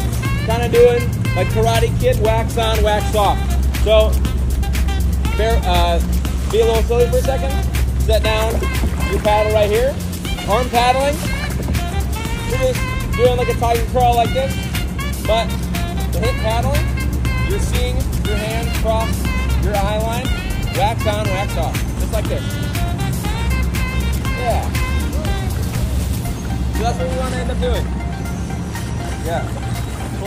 Kind of doing like Karate Kid, wax on, wax off. So, bear, uh, be a little silly for a second. Set down your paddle right here. Arm paddling. You're just doing like a tiger crawl like this. But the hip paddling, you're seeing your hand cross your eye line. Wax on, wax off. Just like this. that's what we want to end up doing. Yeah.